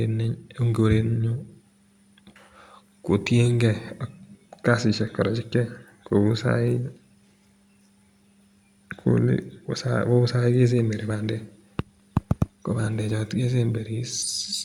en korenyun kotiengee kasisiek kora chekyoe kou sai kesemberi bandek ko bandechoto